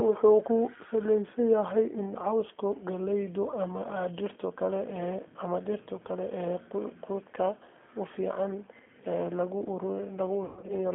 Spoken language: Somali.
wuxuu ku salaysan yahay in cawska, galleyda, ama dhirta kale ee quudka u fiican lagu ururiyo